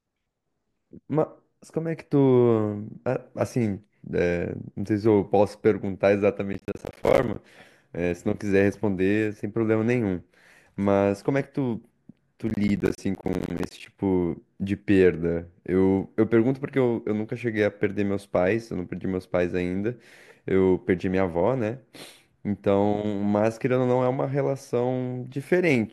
Mas como é que tu. a- Assim, é, não sei se eu posso perguntar exatamente dessa forma, é, se não quiser responder, sem problema nenhum. Mas como é que tu tu lida assim com esse tipo de perda? Eu, eu pergunto porque eu, eu nunca cheguei a perder meus pais, eu não perdi meus pais ainda. Eu perdi minha avó, né? Então, mas querendo ou não, é uma relação diferente.